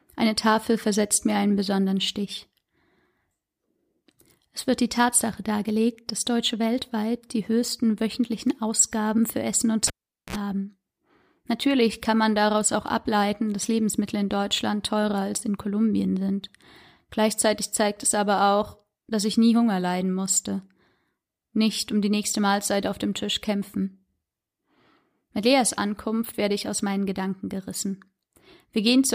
Eine Tafel versetzt mir einen besonderen Stich. Es wird die Tatsache dargelegt, dass Deutsche weltweit die höchsten wöchentlichen Ausgaben für Essen und haben. Natürlich kann man daraus auch ableiten, dass Lebensmittel in Deutschland teurer als in Kolumbien sind. Gleichzeitig zeigt es aber auch, dass ich nie Hunger leiden musste. Nicht um die nächste Mahlzeit auf dem Tisch kämpfen. Mit Leas Ankunft werde ich aus meinen Gedanken gerissen. Wir gehen zu